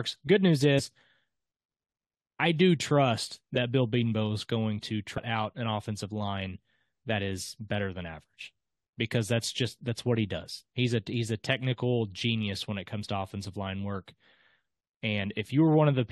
marks. Good news is I do trust that Bill Bedenbaugh is going to trot out an offensive line that is better than average because that's just that's what he does. He's a he's a technical genius when it comes to offensive line work. And if you were one of the